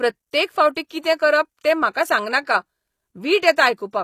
प्रत्येक फावटी कितें करप तें म्हाका सांगनाका. वीट येता आयकूपाक.